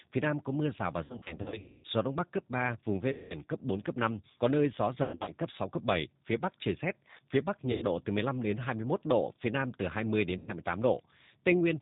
phía Nam có mưa rào và rông vài nơi, gió Đông Bắc cấp 3, vùng ven cấp 4, cấp 5, có nơi gió giật mạnh cấp 6, cấp 7, phía Bắc trời rét, phía Bắc nhiệt độ từ 15 đến 21 độ, phía Nam từ 20 đến 28 độ. Tây Nguyên